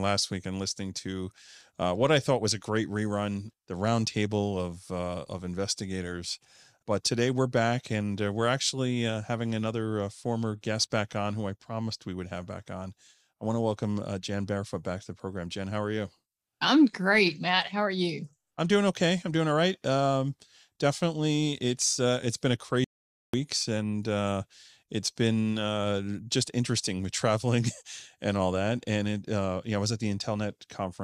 last week and listening to uh, what I thought was a great rerun, the roundtable of uh, of investigators. But today we're back, and uh, we're actually uh, having another uh, former guest back on, who I promised we would have back on. I want to welcome uh, Jan Barefoot back to the program. Jen, how are you? I'm great, Matt. How are you? I'm doing okay. I'm doing all right. Um, definitely it's uh, it's been a crazy weeks and uh, it's been uh, just interesting with traveling and all that and it uh, you know, I was at the Intellenet conference